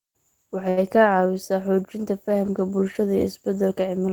Waxay ka caawisaa xoojinta fahamka bulshada ee isbeddelka cimilada.